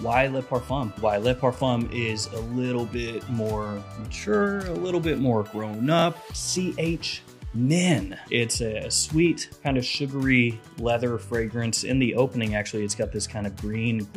Y Le Parfum. Y Le Parfum is a little bit more mature, a little bit more grown up. CH Nin. It's a sweet, kind of sugary leather fragrance. In the opening, actually, it's got this kind of green